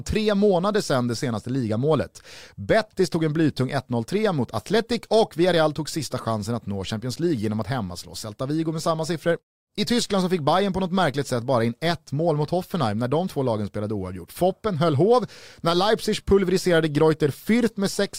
tre månader sedan det senaste ligamålet. Bettis tog en blytung 1-0-3 mot Athletic och Villarreal tog sista chansen att nå Champions League genom att hemmaslå Celta Vigo med samma siffror. I Tyskland så fick Bayern på något märkligt sätt bara in ett mål mot Hoffenheim när de två lagen spelade oavgjort. Foppen höll hov när Leipzig pulveriserade Greuter Fürth med 6-1